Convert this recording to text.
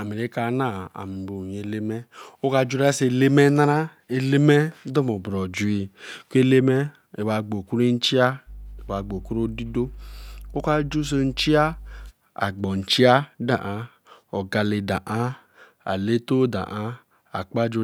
àmi ka na mbowi elema sin eleme nara. eleme domo boro jue. Eku eleme ba gbo kurin nchia bra gbo kuro dudo. oka ju so nchia. Agbonchia do an, ogale doan. aleto doan. akpajo